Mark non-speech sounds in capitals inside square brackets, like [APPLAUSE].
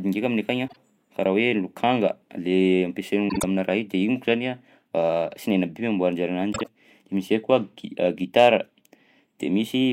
ndraika aminay akagny a karaha hoe lokanga le ampiasain'olona aminà raha i de iny monko zany a [HESITATION] sinina bi amboarin-jareo ananjy a; misy hoe koa gi- [HESITATION] gitara, de misy